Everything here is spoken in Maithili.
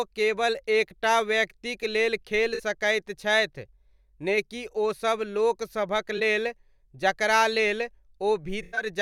केवल एक टा व्यक्तिक लेल खेलि सकैत छथि, ने कि ओसब लोकसभक लेल जकरालेल ओ भीतर